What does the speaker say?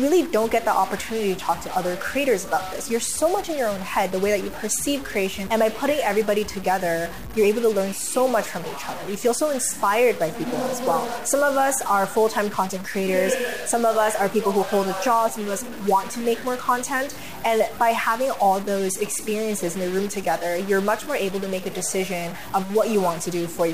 really don't get the opportunity to talk to other creators about this. You're so much in your own head, the way that you perceive creation. And by putting everybody together, you're able to learn so much from each other. You feel so inspired by people as well. Some of us are full time content creators, some of us are people who hold a job, some of us want to make more content. And by having all those experiences in the room together, you're much more able to make a decision of what you want to do for